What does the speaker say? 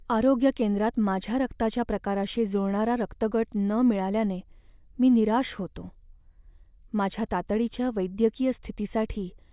आरोग्य केंद्रात माझ्या रक्ताच्या प्रकाराशी जुळणारा रक्तगट न मिळाल्याने मी निराश होतो. माझ्या तातडीच्या वैद्यकीय स्थितीसाठी